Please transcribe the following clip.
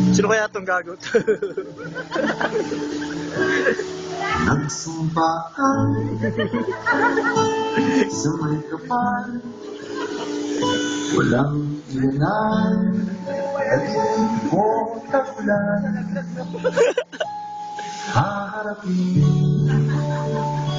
Sino kaya itong gagot? Nagsumpa ka sa may kapal Walang iyanan at hindi mo takulan Haharapin